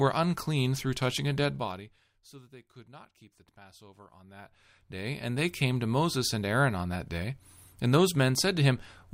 were unclean through touching a dead body, so that they could not keep the Passover on that day, and they came to Moses and Aaron on that day. And those men said to him,